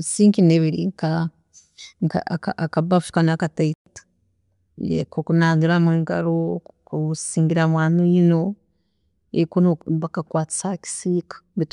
sink neeba eri nka- nka akabaafu kanu akataito, akokunaabiramu engaro, kusingilramu amaino, ko nibakakwaasa hakisiika, baitu